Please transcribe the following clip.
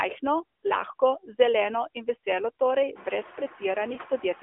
Majhno, lahko, zeleno in veselo torej, brez pretiranih